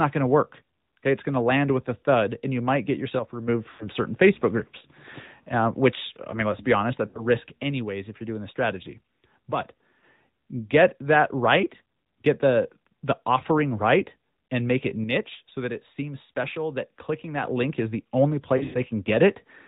not going to work. Okay, it's going to land with a thud, and you might get yourself removed certain Facebook groups, uh, which, I mean, let's be honest, that's risk, anyways, if you're doing this strategy. But get that right, get the the offering right, and make it niche so that it seems special that clicking that link is the only place they can get it,